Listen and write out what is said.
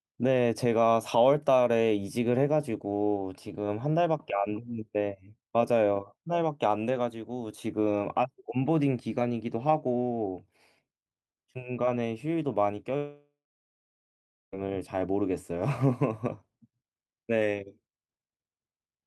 네, 제가 4월 달에 이직을 해가지고 지금 한 달밖에 안 됐는데, 맞아요. 한 달밖에 안 돼가지고 지금 아직 온보딩 기간이기도 하고 중간에 휴일도 많이 시스템을 잘 모르겠어요. 네,